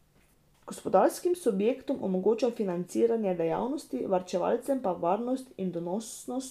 Gospodarskim subjektom omogoča financiranje dejavnosti, varčevalcem pa varnost in donosnost